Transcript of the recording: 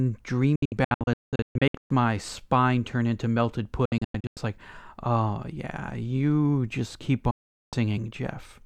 dreamy ballads that makes my spine turn into melted pudding and I just like, "Oh yeah, you just keep singing, Jeff."